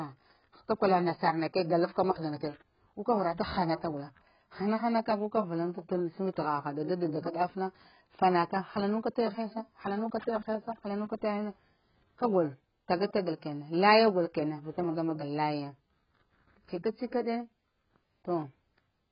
ghatakula nassarna kaya galtaka mahganakaya guka varta ghanata gulleng hanahanaka guka vulant anga lang thiwitaha daɗaka daffa na chanaka halunka taya hessa halanuka taya hessa halanuka taya kagul taga tagalowo laya kagol kenan magamagal layaya chika chikade toh